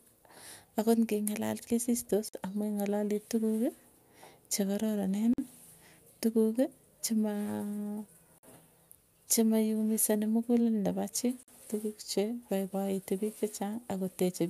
akot nging'alal kesistos ameng'alalii tukuki, chekararaneni tukuki chimaa chima iumisani mukulel nepo chii, tukuk che ipoipoiti piik chechang akoteche